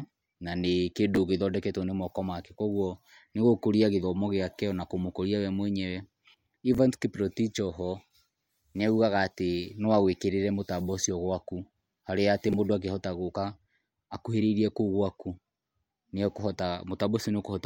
na nĩ kĩndũ kĩthondeketwe na moko make kwoguo nĩgũkũria gĩthomo gĩake na kũmũkũrĩa we mwenyewe, Evans Kiprotich oho nĩaugaga atĩ noagwĩkĩrĩre mũtambo ũcio gwaku harĩa atĩ mũndũ angĩhoma gũka akuhĩrĩrie kũu gwaku mũtambo ũcio nĩekũhota